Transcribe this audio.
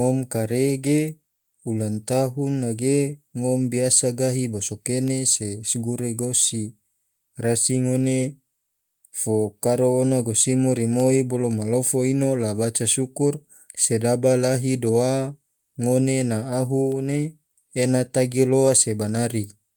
Ngom kare ge ulang tahun nage ngom biasa gahi boso kene se so guro gosi, rasi ngone fo kafo ona gosimo rimoi bolo malofo ino la waca syukur, sedaba lahi doa ngone na ahu ne ena tagi loa se banari.